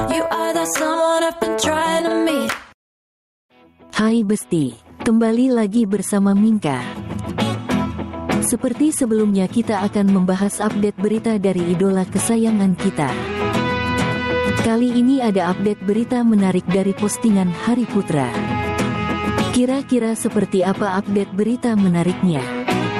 Hai Besti, kembali lagi bersama Minka. Seperti sebelumnya kita akan membahas update berita dari idola kesayangan kita. Kali ini ada update berita menarik dari postingan Hari Putra. Kira-kira seperti apa update berita menariknya?